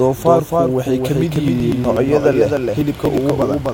Doofaarku waxay ka mid yihiin noocyada leh hilibka ugu badan.